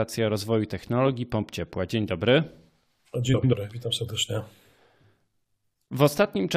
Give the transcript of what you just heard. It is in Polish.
Rozwoju Technologii Pomp Ciepła. Dzień dobry. Dzień dobry, witam serdecznie. W ostatnim